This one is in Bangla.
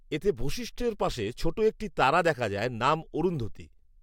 এতে বশিষ্ঠএর পাশে ছোটো একটি তারা দেখা যায়, নাম অরুন্ধতী